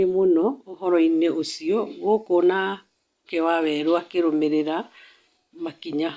mũno ũhoro- ĩnĩ ũcĩo gũkũ nake waweru onake akĩrũmĩrĩra makĩnya